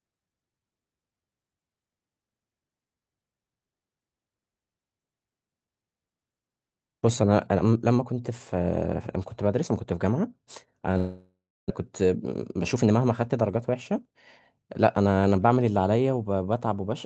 بص انا انا م- لما كنت في لما كنت بدرس لما كنت في جامعه كنت بشوف ان مهما خدت درجات وحشه لا انا انا بعمل اللي عليا وبتعب وبشقى